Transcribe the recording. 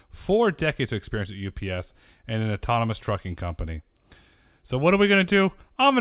four decades of experience at UPS and an autonomous trucking company. So, what are we going to do? I'm going